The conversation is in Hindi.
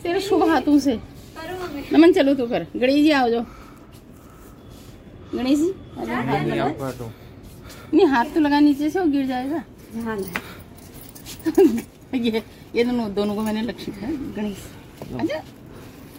तेरे शुभ हाथों से नमन चलो तू तो कर गणेश जी आओ जाओ गणेश जी हाँ, हाँ, नहीं हाथ तो लगा नीचे से वो गिर जाएगा ये ये दोनों दोनों को मैंने लक्षित है गणेश अच्छा